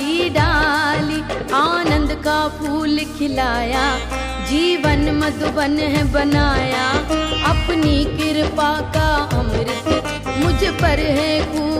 डाली आनंद का फूल खिलाया जीवन मधुबन है बनाया अपनी कृपा का अमृत मुझ पर है खूब